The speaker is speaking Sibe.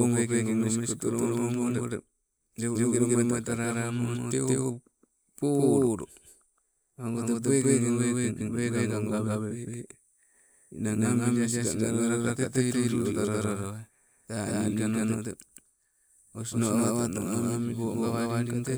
awongo pekonpongo mesko otolomampango ule, lepo meke lomaita kalamamo te o polo. Awago te pekego wekeng wekango gawepe. Ninang amili asila galala te tei luliotalalawai te a nikano te osino awatono, amili woo gawaling ka